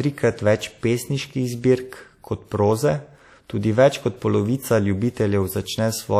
trikrat več pesniških zbirk kot proze, tudi več kot polovica ljubiteljev začne svojo